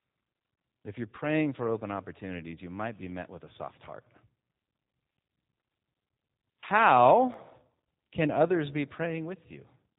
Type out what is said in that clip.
If you're praying for open opportunities, you might be met with a soft heart. How can others be praying with you?